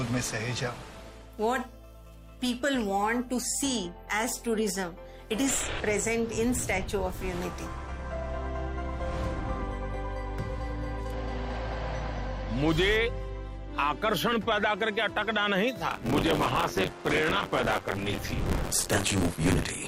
गोद में सहेजा what people want to see as tourism it is present in Statue of unity मुझे आकर्षण पैदा करके अटकना नहीं था मुझे वहां से प्रेरणा पैदा करनी थी स्टैच्यू ऑफ यूनिटी